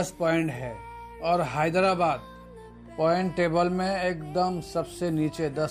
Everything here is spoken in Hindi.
10 पॉइंट है और हैदराबाद पॉइंट टेबल में एकदम सबसे नीचे 10